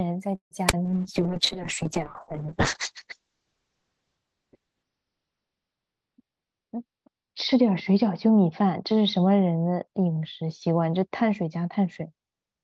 人在家，你只会吃点水饺的人，吃点水饺就米饭，这是什么人的饮食习惯？这碳水加碳水。